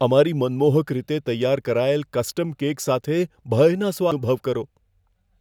અમારી મનમોહક રીતે તૈયાર કરાયેલ કસ્ટમ કેક સાથે ભયના સ્વાદનો અનુભવ કરો.